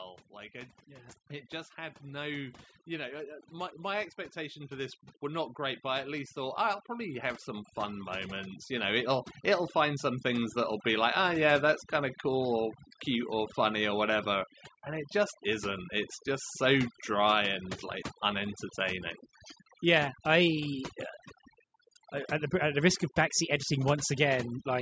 Like it, yeah, it just had no. You know, uh, uh, my my expectations for this were not great, but I at least thought ah, I'll probably have some fun moments. You know, it'll it'll find some things that'll be like, oh yeah, that's kind of cool or cute or funny or whatever and it just isn't. It's just so dry and like unentertaining. Yeah, I. Uh, at the, at the risk of backseat editing once again, like